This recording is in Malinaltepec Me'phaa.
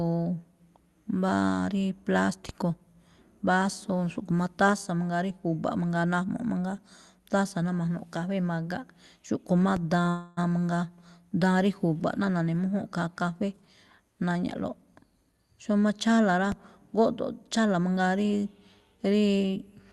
o mbáá rí plásico, vaso xúꞌkho̱ má taza mangaa rí ju̱ba̱ꞌ mangaa najmuꞌ mangaa, taza ná ma̱jno̱ꞌ kafé ma̱ga̱nꞌ, xúꞌkho̱ má daan mangaa, daan rí ju̱ba̱ꞌ ná na̱ne̱mújúnꞌ khaa kafé naña̱ꞌlo̱ꞌ. Xómá chála̱ rá, góꞌdo̱ꞌ mangaa ríí-rí